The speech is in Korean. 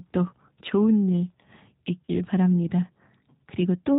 또 좋은 일 있길 바랍니다. 그리고 또